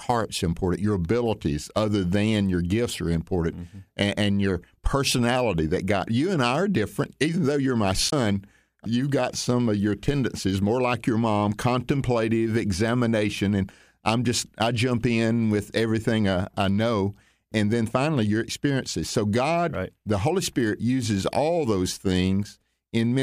heart's important. Your abilities, other than your gifts, are important, mm-hmm. and, and your personality that God. You and I are different. Even though you're my son, you got some of your tendencies more like your mom, contemplative examination, and I'm just I jump in with everything I, I know, and then finally your experiences. So God, right. the Holy Spirit uses all those things in